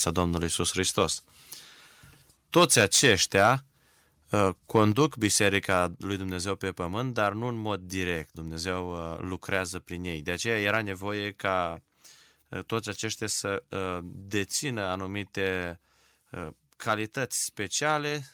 Domnului Isus Hristos. Toți aceștia conduc biserica lui Dumnezeu pe pământ, dar nu în mod direct. Dumnezeu lucrează prin ei. De aceea era nevoie ca toți aceștia să dețină anumite calități speciale